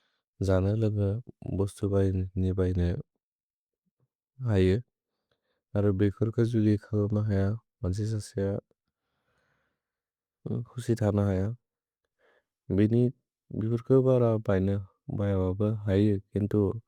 जन लग बोस्तु बैने बैने हैअ। हरो बेकर्क जुगे खलमन हैअ। मन्जि सस्य खुसि थन हैअ। भिनि बिफुर्क बर बैने बैने बब हैअ। हिन्तु